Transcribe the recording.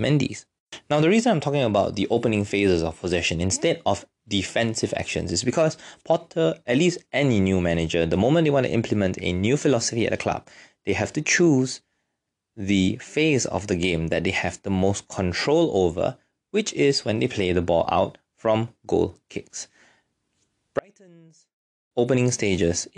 Mendy's. Now, the reason I'm talking about the opening phases of possession instead of defensive actions is because Potter, at least any new manager, the moment they want to implement a new philosophy at a club, they have to choose the phase of the game that they have the most control over, which is when they play the ball out from goal kicks. Brighton's opening stages